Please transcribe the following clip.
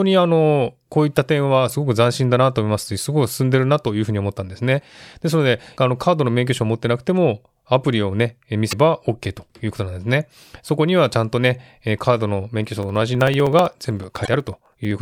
にあの、こういった点はすごく斬新だなと思いますし、すごい進んでるなというふうに思ったんですね。ですので、あの、カードの免許証を持ってなくても、アプリをね、見れば OK ということなんですね。そこにはちゃんとね、カードの免許証と同じ内容が全部書てあるというこ